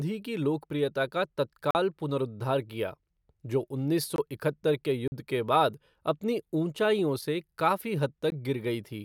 की लोकप्रियता का तत्काल पुनरुद्धार किया, जो उन्नीस सौ इकहत्तर के युद्ध के बाद अपनी ऊँचाइयों से काफी हद तक गिर गयी थी।